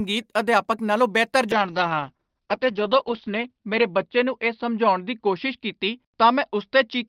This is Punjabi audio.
ਸੰਗੀਤ ਅਧਿਆਪਕ ਨਾਲੋਂ ਬਿਹਤਰ ਜਾਣਦਾ ਹਾਂ ਅਤੇ ਜਦੋਂ ਉਸ ਨੇ ਮੇਰੇ ਬੱਚੇ ਨੂੰ ਇਹ ਸਮਝਾਉਣ ਦੀ ਕੋਸ਼ਿਸ਼ ਕੀਤੀ ਤਾਂ ਮੈਂ ਉਸ 'ਤੇ